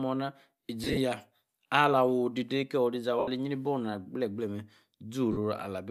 amornna. zí yaah. alah-wor odide keeh. oriȝi. ali. iyri booh ina gble-gble. mme zoru. ana bi